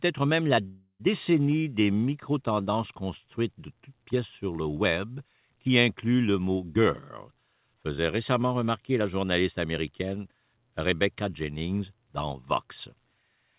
peut-être même la décennie des micro-tendances construites de toutes pièces sur le web, qui inclut le mot girl, faisait récemment remarquer la journaliste américaine Rebecca Jennings dans Vox.